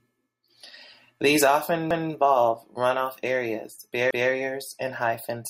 These often involve run off areas, barriers, and high fencing.